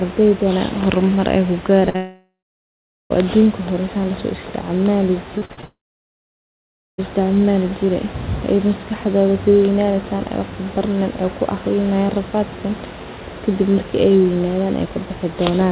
aqligodha galineysaah carurta , muhimada wa tas . carurta asas lofahansiyo kadib marki ay waweynadan ay kabixi donan.